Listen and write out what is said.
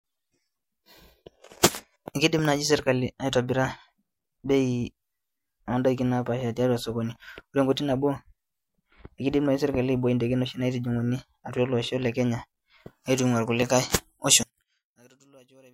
Ekidim naaji sirkali aitobira bei ondaiki napaasha tiatua osokoni ore enkoitoi nabo ekidim naaji sirkali aiboi indaikin oshi naitijing'uni atua olosho le kenya aitung'ua irkulikae oshon naa kitodolu ajo ore